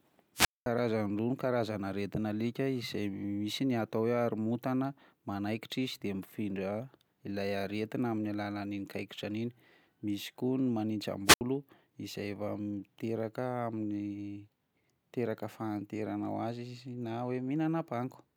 karazany roa ny karazana aretina alika izay misy ny atao hoe haromontana, manaikitra izy de mifindra ilay amin'iny alalan'iny kaitrany iny, misy koa manintsam-bolo izay efa miteraka amin'ny miteraka fahanterana ho azy izy na hoe mihinana ampango.